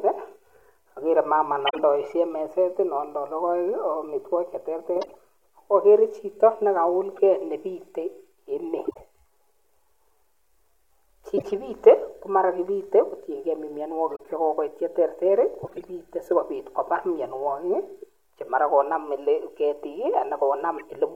, akere mama nealdaishen meset nealda lokoek , ak amitwokik cheterter , akere chito neka ulke nepite emet, chichi pite komara kopite kotienke myanwokik chekokoit cheter teter kipite sikopit kobar mnyanwokik che mara konam ketik ana konam ole